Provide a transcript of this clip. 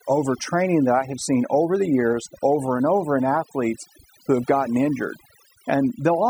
overtraining that I have seen over the years, over and over in athletes who have gotten injured. And they'll